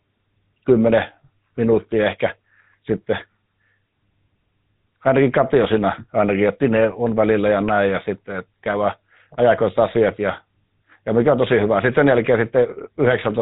kymmenen minuuttia ehkä sitten ainakin Katiosina ainakin, ja Tine on välillä ja näin, ja sitten käyvä ajankohtaiset asiat ja, ja mikä on tosi hyvä. Sitten sen jälkeen sitten yhdeksältä